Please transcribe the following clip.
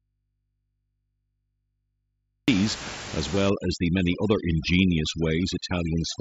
disease, as well as the many other ingenious ways Italians